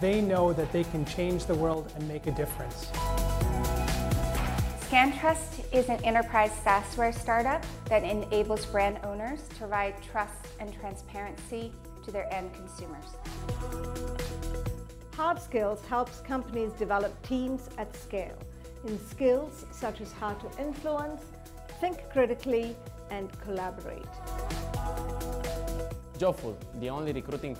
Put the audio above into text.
they know that they can change the world and make a difference. ScanTrust is an enterprise SaaSware startup that enables brand owners to provide trust and transparency to their end consumers. Hard Skills helps companies develop teams at scale in skills such as how to influence, think critically, and collaborate. Jobful, the only recruiting